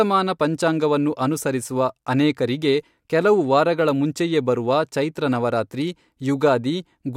ಚಂದ್ರಮಾನ ಪಂಚಾಂಗವನ್ನು ಅನುಸರಿಸುವ ಅನೇಕರಿಗೆ, ಕೆಲವು ವಾರಗಳ ಮುಂಚೆಯೇ ಬರುವ ಚೈತ್ರ ನವರಾತ್ರಿ, ಯುಗಾದಿ,